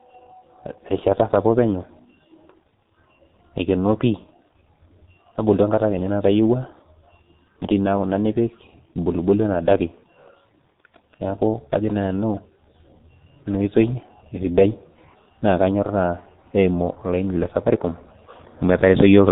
sapuk penyo aikenoo pii nabolu enkata natayiewua, netiibkuna kulie nabolubolu neaku kajo nanu na kanyoraa eimu olaini le Safaricom amu etareto yiok